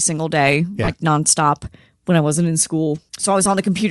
single day, yeah. like nonstop when I wasn't in school. So I was on the computer